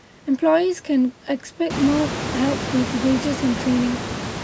employees can expect more help with wages and training